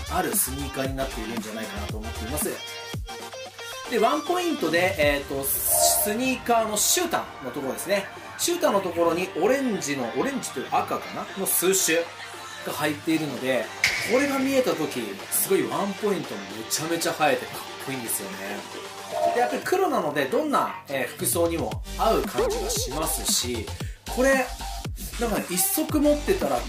あるスニーカーになっているんじゃないかなと思っていますでワンポイントで、えーと、とスニーカーのシューターのところですねシューターのところにオレンジのオレンジという赤かなの数種が入っているのでこれが見えた時すごいワンポイントめちゃめちゃ映えてかっこいいんですよねでやっぱり黒なのでどんな、え服装にも合う感じがしますしこれなんか、ね、一足持ってたら